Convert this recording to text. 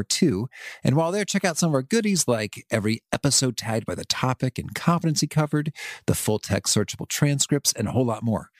And while there, check out some of our goodies like every episode tagged by the topic and competency covered, the full text searchable transcripts, and a whole lot more